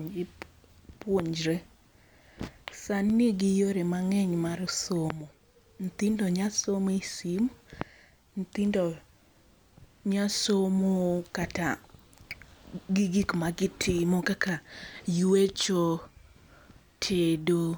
puonjre sa ni ni gi yore mang'eny mag somo, nyithindo nya somo e sim nyithindo nya somo kata gi gik ma gi timo kaka ywecho, tedo